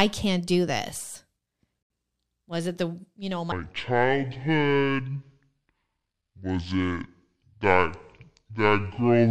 can't do this was it the, you know, my childhood? Was it that that girl